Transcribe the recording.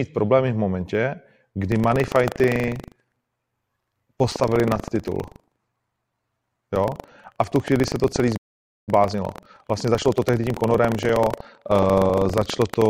mít problémy v momentě, kdy money fighty postavili nad titul. Jo? A v tu chvíli se to celý zbláznilo. Vlastně začalo to tehdy tím Conorem, že jo, e, začalo to